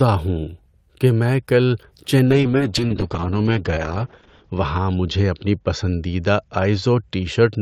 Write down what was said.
ہوں کہ میں کل چنئی میں جن دکانوں میں گیا وہاں مجھے اپنی پسندیدہ آئیزوڈ ٹی شرٹ